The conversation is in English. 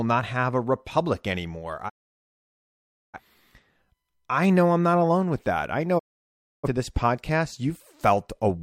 not have a republic anymore. I, I know I'm not alone with that. I know to this podcast, you've felt a